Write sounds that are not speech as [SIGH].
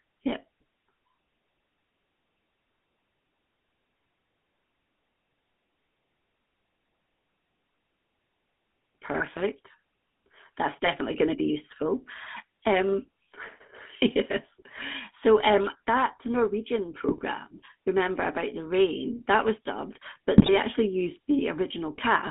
yeah, perfect. That's definitely going to be useful. Um, [LAUGHS] yes. So um, that Norwegian program, remember about the rain, that was dubbed, but they actually used the original cast